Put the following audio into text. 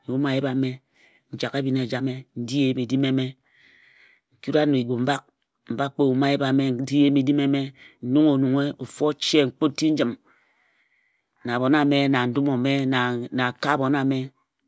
yume ayip ame, n jak ebhin ejame n di eyim-edim eme. N kura na egu m ba kpo yume ayip ame n di eyim-edim eme n nunghe, ofu oche n kpo ti njim na abhon ame na ndum ome na akae abhon ame